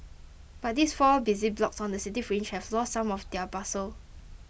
but these four busy blocks on the city fringe have lost some of their bustle